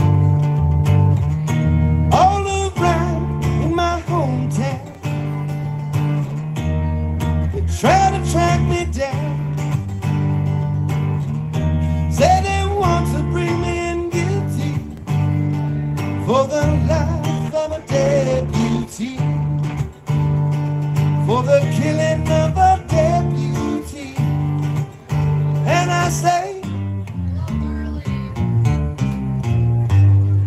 All around in my hometown They try to track me down